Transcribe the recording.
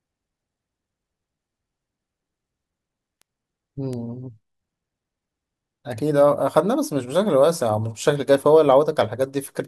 مم. اكيد اه اخدناه بس مش بشكل واسع أو مش بشكل كافي هو اللي عودك على الحاجات دي فكره